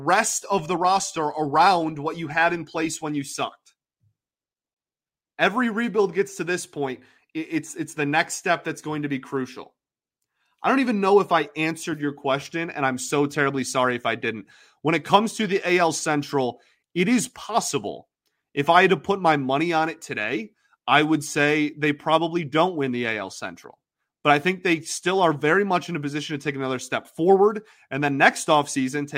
rest of the roster around what you had in place when you sucked. Every rebuild gets to this point, it's it's the next step that's going to be crucial. I don't even know if I answered your question, and I'm so terribly sorry if I didn't. When it comes to the AL Central, it is possible. If I had to put my money on it today, I would say they probably don't win the AL Central. But I think they still are very much in a position to take another step forward. And then next offseason,